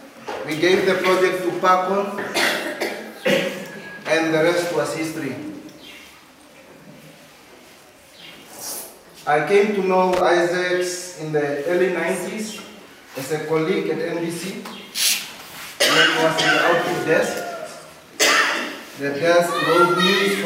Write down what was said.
We gave the project to Pakon and the rest was history. I came to know Isaacs in the early 90s as a colleague at NBC when he was in the output desk that does world news